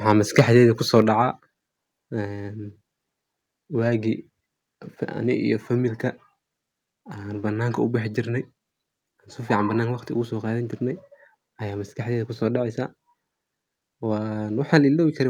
maxaa maskaxdeyda kuso dhaca een waagi ani iyo familka an bananka ubixi jirnay sufican bananka waqti oguso qadani jirnay aya maskaxdeyda kuso dhaceeysa, een waxan la iloowi karin